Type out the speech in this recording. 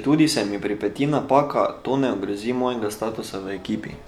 Četudi se mi pripeti napaka, to ne ogrozi mojega statusa v ekipi.